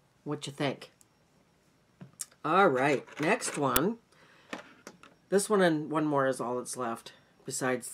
what you think. All right, next one. This one and one more is all that's left, besides